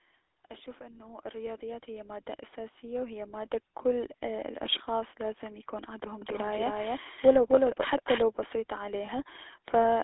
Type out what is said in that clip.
اشوف انو الرياضيات هي مادة اساسية و مادة و كل الأشخاص لازم يكون عدهم دراية حتى لو بسيطة عليها فأشوف